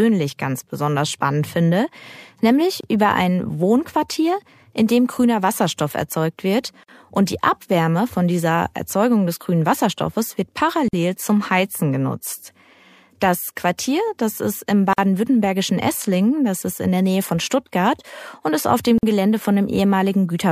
persönlich ganz besonders spannend finde, nämlich über ein Wohnquartier, in dem grüner Wasserstoff erzeugt wird. Und die Abwärme von dieser Erzeugung des grünen Wasserstoffes wird parallel zum Heizen genutzt das Quartier. Das ist im baden-württembergischen Esslingen, das ist in der Nähe von Stuttgart und ist auf dem Gelände von dem ehemaligen